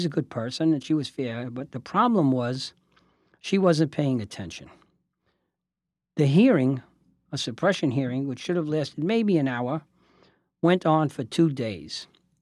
a good person and she was fair. But the problem was she wasn't paying attention. The hearing, a suppression hearing, which should have lasted maybe an hour, went on for two days